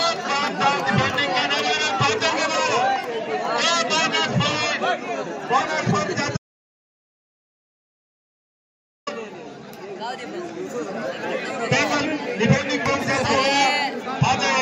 बिल्कुल refunding board आ जाएगा